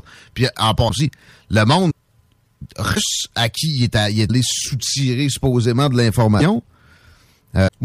Puis en passant aussi, le monde russe à qui il est, allé soutirer supposément de l'information. Euh,